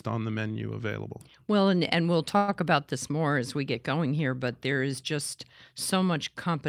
on the menu available. Well, and, and we'll talk about this more as we get going here, but there is just so much